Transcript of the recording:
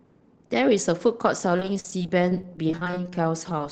There IS A Food Court Selling Xi Ban behind Cal's House